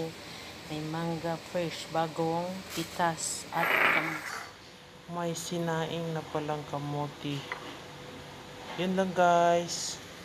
May manga fresh, bagong pitas at um, may sinaing na palang kamote. Yun lang guys.